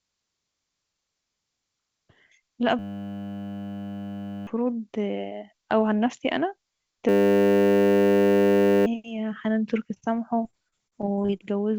لا مفروض آه، أو عن نفسي أنا هي حنان ترك تسامحه ويتجوزوا